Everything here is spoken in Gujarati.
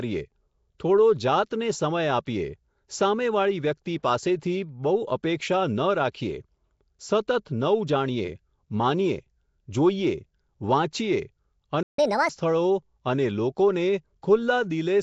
કરીએ, થોડો જાતને સમય આપીએ, સામેવાળી વ્યક્તિ પાસેથી, બઉ અપેક્ષા ન રાખીયે, સતત નઉ જાણીએ, માનીયે, જોઈયે, વાંચીએ અને નવાં સ્થળો, અને લોકોને, ખુલ્લા દિલે